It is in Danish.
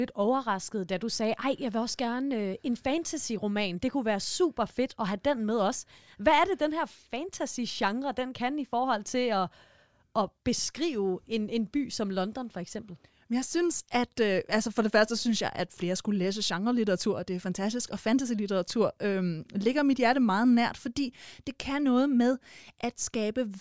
lidt overrasket, da du sagde, ej, jeg vil også gerne øh, en fantasy-roman. Det kunne være super fedt at have den med os. Hvad er det, den her fantasy-genre, den kan i forhold til at, at beskrive en, en by som London for eksempel? Jeg synes, at øh, altså for det første synes jeg, at flere skulle læse genre-litteratur, og det er fantastisk, og fantasy-litteratur øh, ligger mit hjerte meget nært, fordi det kan noget med at skabe